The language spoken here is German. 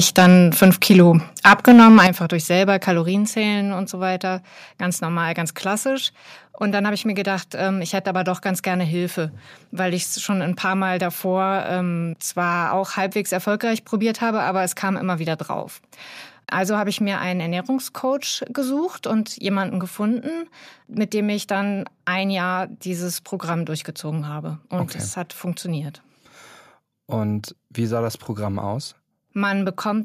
ich dann fünf Kilo abgenommen, einfach durch selber Kalorien zählen und so weiter. Ganz normal, ganz klassisch. Und dann habe ich mir gedacht, ähm, ich hätte aber doch ganz gerne Hilfe, weil ich es schon ein paar Mal davor ähm, zwar auch halbwegs erfolgreich probiert habe, aber es kam immer wieder drauf. Also habe ich mir einen Ernährungscoach gesucht und jemanden gefunden, mit dem ich dann ein Jahr dieses Programm durchgezogen habe. Und es hat funktioniert. Und wie sah das Programm aus? Man bekommt